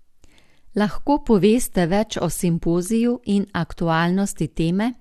Lahko poveste več o simpoziju in aktualnosti teme?